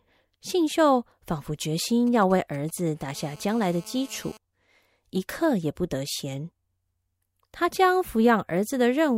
信秀仿佛决心要为儿子打下将来的基础，一刻也不得闲。他将抚养儿子的任